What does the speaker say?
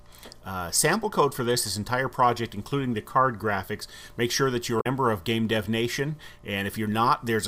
uh, sample code for this, this entire project, including the card graphics. Make sure that you're member of Game Dev Nation, and if you're not, there's a